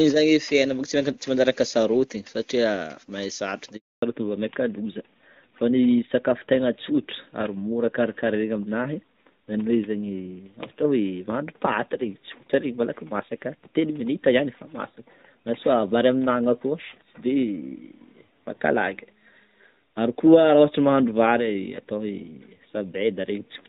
zany fiegnana ty tsy manjary ankasarotina satria efa me sarotra ka ra ankasarotina voa mainka loza, fa ny sakafo tegna tsotra ary mora karahakaraigna amignahy zany hoe zany, a ôhatra hoe mahandro paty regny tsotra regny sady malaky masaka telo minitra hiany regny de efa masaka fa vary amin'ny agnana koa tsy de mankalagy, ary koa ra ôhatra hoe mahandro vary ato hoe sabeda sosotra